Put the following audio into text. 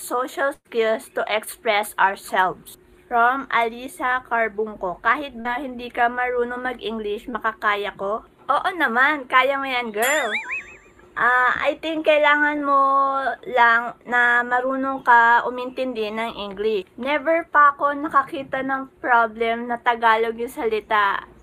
social skills to express ourselves. From Alisa Carbunco, kahit ba hindi ka marunong mag-English, makakaya ko? Oo naman, kaya mo yan, girl! Uh, I think kailangan mo lang na marunong ka umintindi ng English. Never pa ako nakakita ng problem na Tagalog yung salita.